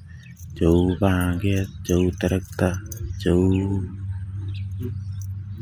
cheu pang'et, cheu terekta cheu